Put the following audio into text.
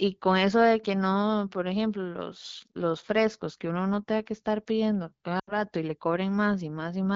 Y con eso de que no, por ejemplo, los, los frescos que uno no tenga que estar pidiendo cada rato y le cobren más y más y más,